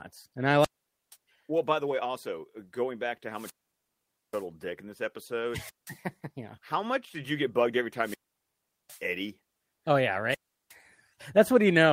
wants. And I Well, by the way, also going back to dick in this episode. yeah. How much did you get bugged every time Eddie? Oh yeah, right. That's what you know